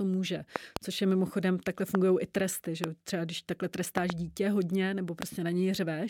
může. Což je mimochodem, takhle fungují i tresty, že třeba když takhle trestáš dítě hodně nebo prostě na něj řveš,